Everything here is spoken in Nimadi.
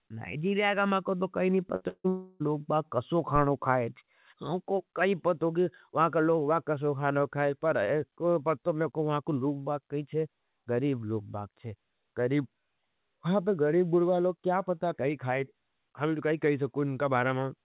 नाइजीरिया का मैंको तो कही नहीं पतो लोगबाग कसो खाणो खाईड मैंको कही पतो। कि वहाँका लोगबाग कसो खाणो खाईड पर एक पत तो मैंको वहाँका लोगबाग कही छे गरीब लोगबाग छे गरीब वहाँका गरीब गुर्बाग लोग क्या पता कही खाईड हम तो कही कही सको। उनका बारा मां